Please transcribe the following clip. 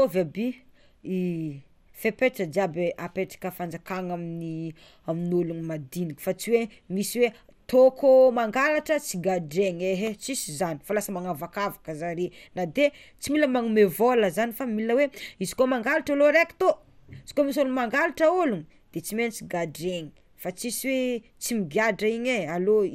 aby fepetra jiaby apetraka fanjakana amin'ny amin'ologno madinika, fa tsy hoe misy hoe tô koa mangalatra tsy gadregny ehe tsisy zany fa lasa magnavakavaka zare, na de tsy mila manome vôla zany, fa mila hoe izy koa mangalatra olo araiky tô, izy koa misy olo mangalatra ologno de tsy maintsy gadregny fa tsisy hoe tsy migadra igny e alô